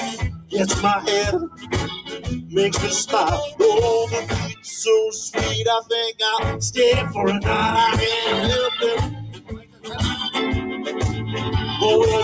Yes, my head makes me smile. Oh, the beat's so sweet, I think I'll stay for a night. I can't help it. Oh, where's